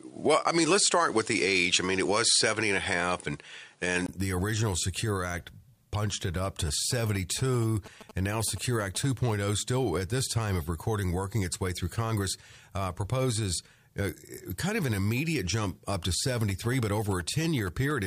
well, I mean, let's start with the age. I mean, it was 70 and a half, and, and the original Secure Act punched it up to 72, and now Secure Act 2.0, still at this time of recording, working its way through Congress, uh, proposes uh, kind of an immediate jump up to 73, but over a 10 year period,